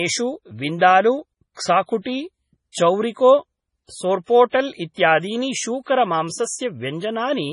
विन्दालू, क्साकुटी, चौरिको, सोर्पोटेल् इत्यादीनि शूकरमांसस्य व्यञ्जनानि